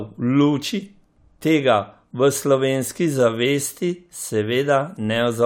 v luči tega v slovenski zavesti seveda ne